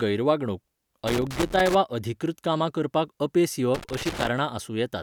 गैरवागणूक, अयोग्यताय वा अधिकृत कामां करपाक अपेस येवप अशीं कारणां आसूं येतात.